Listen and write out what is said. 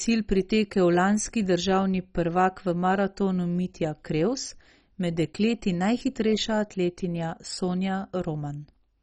cilj pritekel lanski državni prvak v maratonu Mitja Krevs, med dekleti najhitrejša atletinja Sonja Roman.